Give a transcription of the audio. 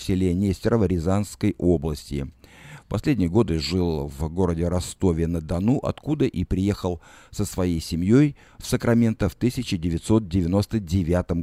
селе Нестерово Рязанской области. Последние годы жил в городе Ростове-на-Дону, откуда и приехал со своей семьей в Сакраменто в 1999